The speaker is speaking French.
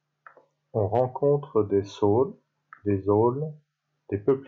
On rencontre des saules, des aulnes, des